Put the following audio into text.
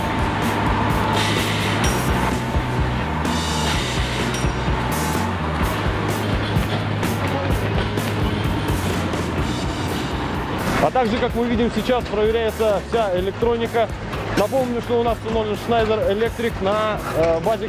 А также, как мы видим сейчас, проверяется вся электроника. Напомню, что у нас установлен Schneider Electric на э, базе